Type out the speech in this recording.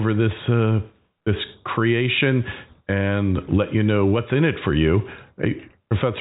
over this uh, this creation and let you know what's in it for you. Hey, Professor